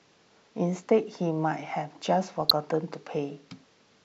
instead he might have just forgotten to pay